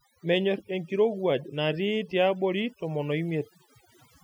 Menyor enkirowuaj natii tiabori tomon omiet.